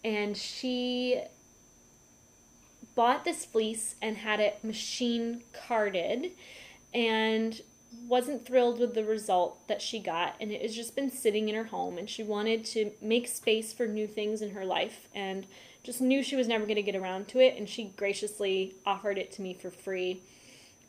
and she bought this fleece and had it machine carded and wasn't thrilled with the result that she got and it has just been sitting in her home and she wanted to make space for new things in her life and just knew she was never going to get around to it and she graciously offered it to me for free